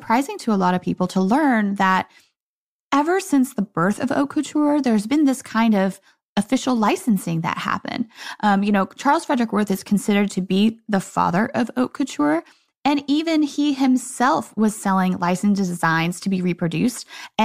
surprising to a lot of people to learn that ever since the birth of haute couture, there's been this kind of official licensing that happened. Um, you know, Charles Frederick Worth is considered to be the father of haute couture. And even he himself was selling licensed designs to be reproduced